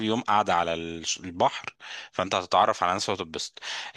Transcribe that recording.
اليوم قاعده على ال- البحر فانت هتتعرف على ناس وهتتبسط